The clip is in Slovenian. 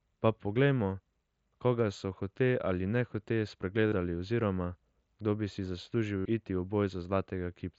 Pa poglejmo, koga so hote ali nehote spregledali oziroma, kdo bi si zaslužil iti v boj za zlatega